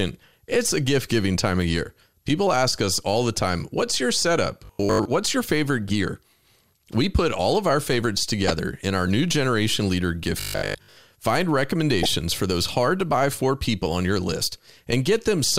it's a gift giving time of year. People ask us all the time, what's your setup or what's your favorite gear? We put all of our favorites together in our new Generation Leader gift guide. Find recommendations for those hard to buy for people on your list and get them